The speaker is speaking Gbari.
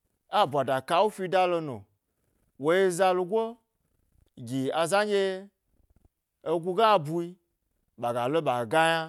aɓwada kawu fi da lo no, woyi za lugogi azan ɗye egu ga bui ɓaga lo ɓa ga yna,